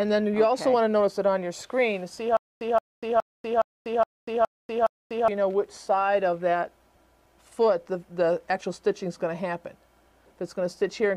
And then you okay. also want to notice it on your screen. See how you know which side of that foot the, the actual stitching is going to happen. If it's going to stitch here and